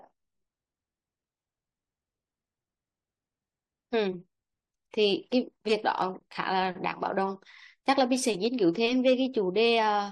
Ừ. thì cái việc đó khá là đáng báo động chắc là mình sẽ nghiên cứu thêm về cái chủ đề ờ,